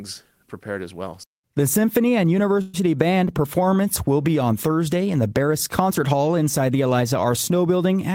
things prepared as well. The symphony and university band performance will be on Thursday in the Barrus Concert Hall inside the Eliza R. Snow Building at